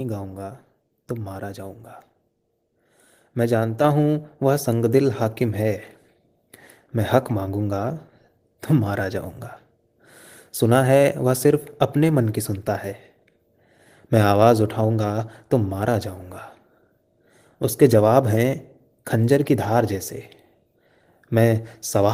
गाऊंगा तो मारा जाऊंगा मैं जानता हूँ वह संगदिल हाकिम है मैं हक मांगूंगा तो मारा जाऊंगा सुना है वह सिर्फ अपने मन की सुनता है मैं आवाज़ उठाऊंगा तो मारा जाऊंगा उसके जवाब हैं खंजर की धार जैसे मैं सवाल